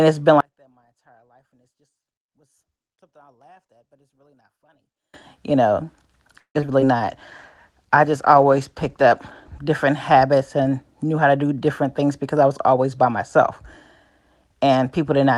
And it's been like that my entire life. And it's just was something I laughed at, but it's really not funny, you know. It's really not. I just always picked up different habits and knew how to do different things because I was always by myself. And people did not